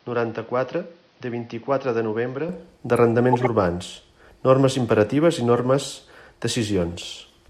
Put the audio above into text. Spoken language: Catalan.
noranta-quatre, de vint-i-quatre de novembre, d'arrendaments urbans: normes imperatives i normes decisions.